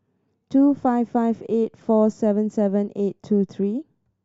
two five five eight four seven seven eight two three